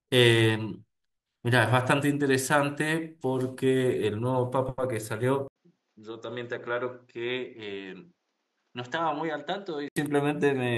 Eh, mira, es bastante interesante porque el nuevo papa que salió, yo también te aclaro que eh, No estaba muy al tanto y simplemente